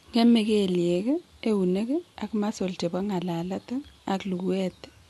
Ng'eme kelyek, eunek, ak muscles chebo ng'alalet ak luguet